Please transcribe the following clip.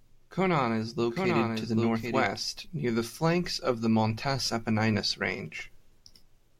Conon is located to the northwest, near the flanks of the Montes Apenninus range.